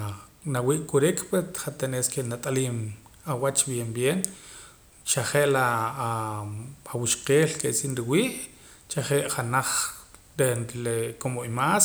nawii' kurik pue hat tenes ke nat'aliim awach bien bieen xa je' laa awuxqeel quiere decir nriwii' chaje' janaj reh re como imaas